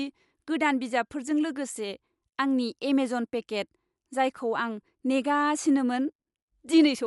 गोदान बिजाबफोरजों लोगोसे आंनि एमेजन पेकेट, जायखौ आं नेगासिनोमोन, दिनै